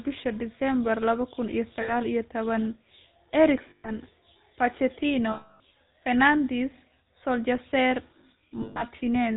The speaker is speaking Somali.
bishaa disembaar laba kuun iyo sagaal iyo tobaan: Eriksen, Pochettino, Fernandes, Solskjaer, Martinez